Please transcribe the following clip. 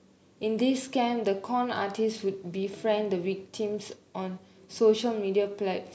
in these scam the con artists would befriend the victims on social media platforms